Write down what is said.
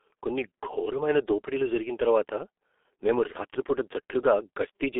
కొన్ని ఘోరమైన దోపిడీలు జరిగిన తరువాత మేము రాత్రి పూట జట్లుగా గస్తీ